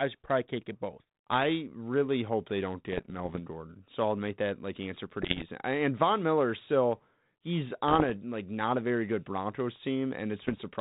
I probably can't get both. I really hope they don't get Melvin Gordon. So I'll make that like answer pretty easy. And Von Miller still he's on a like not a very good Broncos team, and it's been